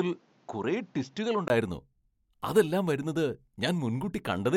കുറെ ട്വിസ്റ്റുകൾ ഉണ്ടായിരുന്നു! അതെല്ലാം വരുന്നത് ഞാൻ മുൻകൂട്ടി കണ്ടതേയില്ല.